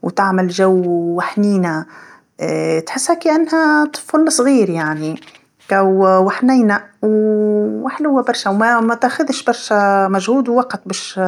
وتعمل جو وحنينه، تحسها كأنها طفل صغير يعني، وحنينه، وحلوه برشا، وما- ماتاخذش برشا مجهود ووقت باش